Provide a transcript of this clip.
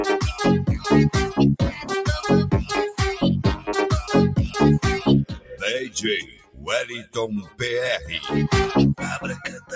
Wellington PR. Abra cadabra,